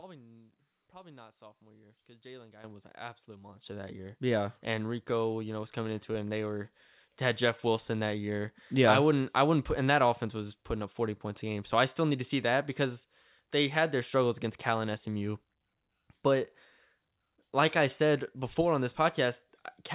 probably probably not sophomore year because Jalen Guy was an absolute monster that year. Yeah, and Rico, you know, was coming into it, and they were had Jeff Wilson that year. Yeah, I wouldn't I wouldn't put, and that offense was putting up forty points a game. So I still need to see that because they had their struggles against Cal and SMU, but like I said before on this podcast,